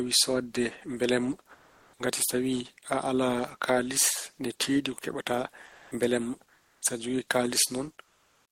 soodde mbelamma. Ngati tawi a alaa kaalis ne tiiɗi ko keɓataa mbelamma. Sa aɗa jogii kaalis noon,